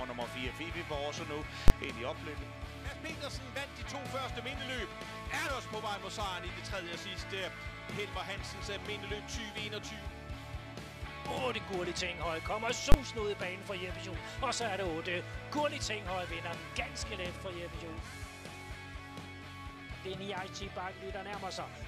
nummer 4 Fibi på også nu ind i opløbet. Mads Petersen vandt de to første mindeløb. Er også på vej mod sejren i det tredje og sidste. Helmer Hansens øh, mindeløb 2021. Åh, det Gurli Tenghøj kommer susen ud i banen for Jeppe Juhl. Og så er det 8. Gurli Tenghøj vinder ganske let for Jeppe Juhl. Det er Niaiti Bakkely, der nærmer sig.